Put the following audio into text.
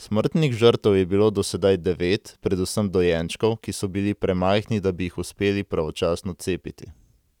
Smrtnih žrtev je bilo do sedaj devet, predvsem dojenčkov, ki so bili premajhni, da bi jih uspeli pravočasno cepiti.